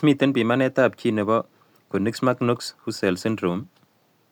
miten pimatet ab gene nebo Konigsmark Knox Hussels syndrome?